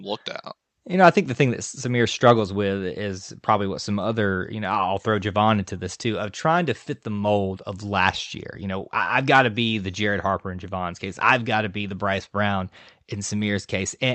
looked at. You know, I think the thing that Samir struggles with is probably what some other, you know, I'll throw Javon into this too, of trying to fit the mold of last year. You know, I've got to be the Jared Harper in Javon's case. I've got to be the Bryce Brown in Samir's case. And,